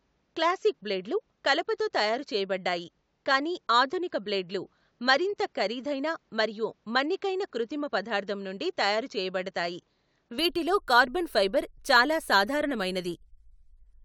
Classic బ్లేడ్లు కలపతో తయారు చేయబడ్డాయి, కానీ ఆధునిక బ్లేడ్లు మరింత ఖరీదైన మరియు మన్నికైన కృత్రిమ పదార్థం నుండి తయారు చేయబడతాయి, వీటిలో కార్బన్ ఫైబర్ చాలా సాధారణమైనది.